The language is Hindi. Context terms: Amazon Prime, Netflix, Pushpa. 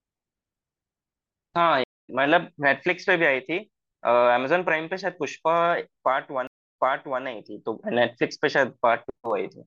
हाँ मतलब नेटफ्लिक्स पे भी आई थी अमेजोन प्राइम पे शायद पुष्पा पार्ट वन आई थी तो नेटफ्लिक्स पे शायद पार्ट टू आई थी